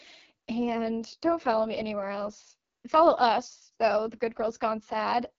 And don't follow me anywhere else. Follow us, though, The Good Girls Gone Sad,